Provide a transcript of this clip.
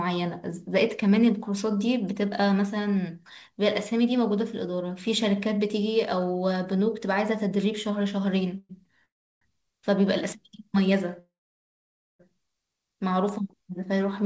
معينة زائد كمان الكورسات دي بتبقى مثلا بيبقى الاسامي دي موجودة في الإدارة في شركات بتيجي او بنوك بتبقى عايزة تدريب شهر شهرين فبيبقى الاسامي دي مميزة معروفة فيروح